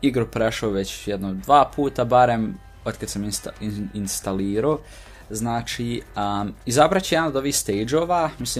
igru prešao već jedno dva puta, barem od kad sam instalirao. Znači, um, izabrat ću jedan od ovih stage-ova, mislim